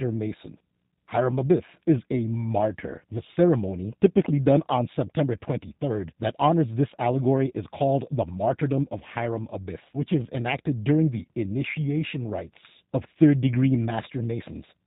mason. Hiram Abiff is a martyr. The ceremony, typically done on September 23rd, that honors this allegory is called the Martyrdom of Hiram Abiff, which is enacted during the initiation rites of third degree Master Masons